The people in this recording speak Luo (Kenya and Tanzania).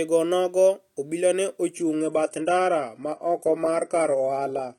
go nogo, obila ne ochung ' e bath ndara ma oko mar kar ohala